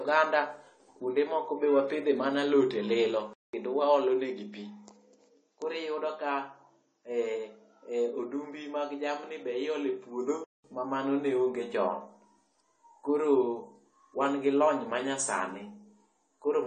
oganda. Kwonde moko be wapidhe mana alode lilo kendo waolo ne gi pi. Koro iyudo ka odumbi mag jamni be iole puodho ma mano ne onge chon. Koro wan gi lony manyasani . Koro